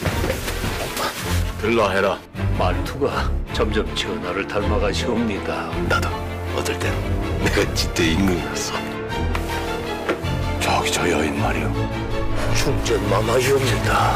들라해라. 말투가 점점 전하를 닮아가시옵니다. 나도 어떨 땐 내가 진짜 임금이었어. 거기 저 여인 말이오. 충전마마이옵니다